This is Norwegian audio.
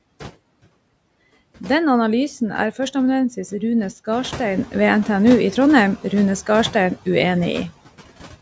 Den analysen er førsteamanuensis Rune Skarstein ved NTNU i Trondheim, Rune Skarstein, uenig i.